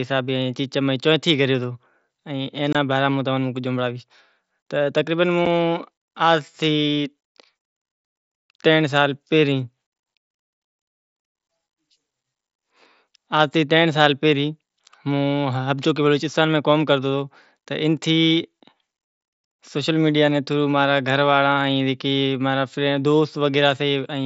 تقریبن آج تھیں ترن سال پہریں ہوں بلوچستاں میں کام کرتو تو سوشل میڈیا میں ماں نا کافی